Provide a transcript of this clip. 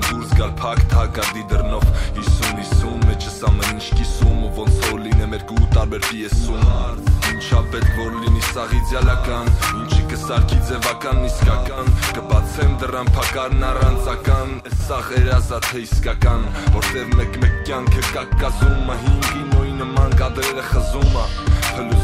եմ դուրս գալ փակ թակարդի դռնով 50-50 մեջս ամեն ինչ կիսում ու ոնց որ լինեմ երկու տարբեր պիեսում Ինչա պետք որ լինի սաղի ձյալական Ինչի կսարքի ձևական իսկական Կբացեմ դրան պակարն առանցական Ես սաղ երազա թե իսկական Որտև մեկ մեկ կյանքը կակկազումը Հինգի նոյի նման կադրերը խզումը